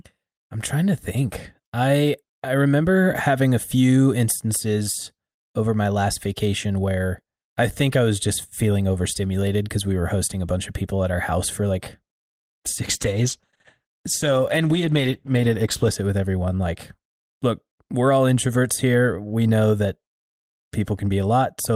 I'm trying to think. I I remember having a few instances over my last vacation where I think I was just feeling overstimulated because we were hosting a bunch of people at our house for like six days. So, and we had made it made it explicit with everyone, like, look, we're all introverts here. We know that people can be a lot. So,